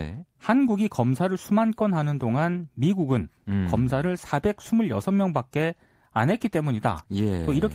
네. 한국이 검사를 수만 건 하는 동안 미국은 음. 검사를 426명밖에 안 했기 때문이다. 예. 또 이렇게